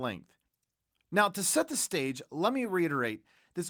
length. Now, to set the stage, let me reiterate this